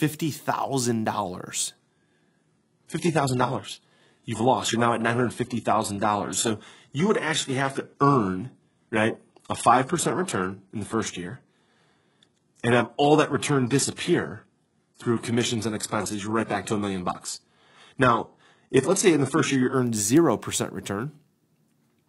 $50,000. $50,000 you've lost. You're now at $950,000. So you would actually have to earn, right, a 5% return in the first year and have all that return disappear through commissions and expenses, you're right back to a million bucks. Now, if let's say in the first year you earned 0% return,